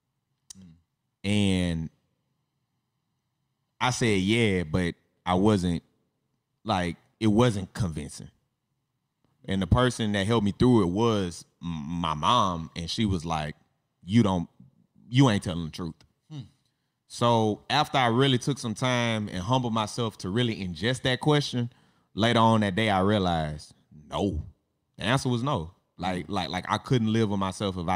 Mm. And I said, yeah, but I wasn't like it wasn't convincing. And the person that helped me through it was my mom, and she was like, "You don't, you ain't telling the truth." Hmm. So after I really took some time and humbled myself to really ingest that question, later on that day I realized no. The answer was no. Like like like I couldn't live with myself if I